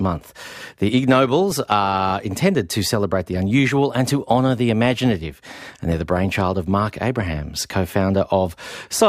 month. The Ig Nobels are intended to celebrate the unusual and to honour the imaginative, and they're the brainchild of Marc Abrahams, co-founder of